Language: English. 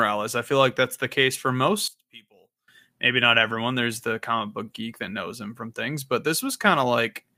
Morales. I feel like that's the case for most people. Maybe not everyone. There's the comic book geek that knows him from things, but this was kind of like